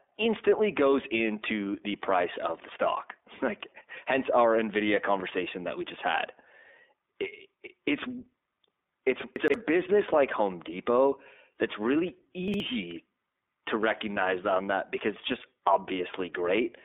instantly goes into the price of the stock. Like, hence our Nvidia conversation that we just had. It's it's it's a business like Home Depot that's really easy to recognize on that because it's just obviously great